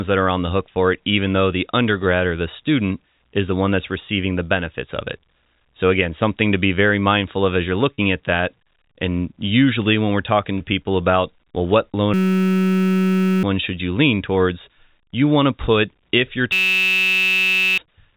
that are on the hook for it, even though the undergrad or the student is the one that's receiving the benefits of it. So, again, something to be very mindful of as you're looking at that. And usually, when we're talking to people about, well, what loan one should you lean towards, you want to put, if you're